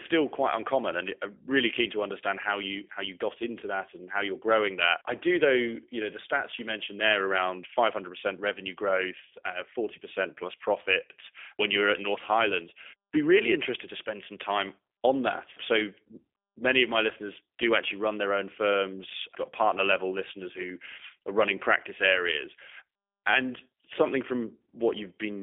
still quite uncommon and I'm really keen to understand how you how you got into that and how you're growing that. I do though, you know, the stats you mentioned there around 500% revenue growth, uh, 40% plus profit when you were at North Highlands. Be really interested to spend some time on that. So many of my listeners do actually run their own firms. I've got partner level listeners who are running practice areas. And something from what you've been,